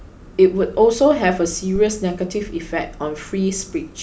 it would also have a serious negative effect on free speech